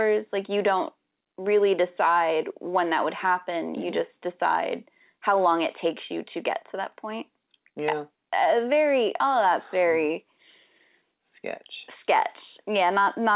like you don't really decide when that would happen. You mm-hmm. just decide how long it takes you to get to that point. Yeah. Uh, very oh that's very sketch. Sketch. Yeah, not not